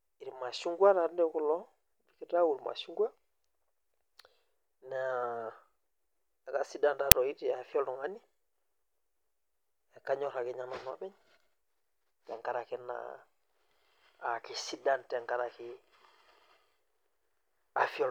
irmashungua tadii kulo. kitau irmashungua. naa akasidan taa doi te afya oltungani, ekanyor ake ninye nanu openy, tenkaraki naa aakisidan tenkaraki afya